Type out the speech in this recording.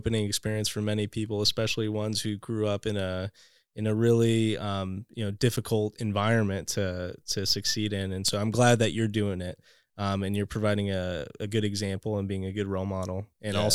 experience for many people, especially ones who grew up in a in a really um, you know difficult environment to to succeed in. And so I'm glad that you're doing it, um, and you're providing a, a good example and being a good role model, and yeah.